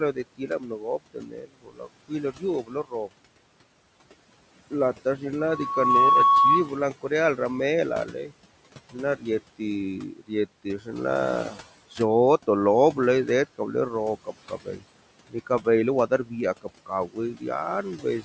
de ti la nogob teber la kwila riob lo rob lata xinladika no rachibala te koria la mera le xnaꞌ bieti dieti xinla llooto loble kable rook ka bei nika bei na kop ka bei ni ka bei niwa ni ka rbei ka wei lia an bella